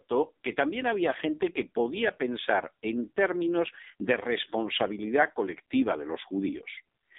cierto que también había gente que podía pensar en términos de responsabilidad colectiva de los judíos